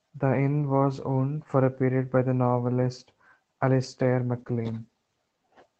The inn was owned for a period by the novelist Alistair MacLean.